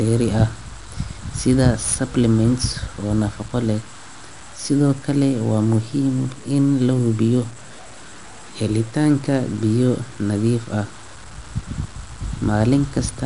dheeri ah sida supplements oo nafaqo leh. Sidoo kale waa muhiim in la hubiyo helitaanka biyo nadiif ah. Maalin kasta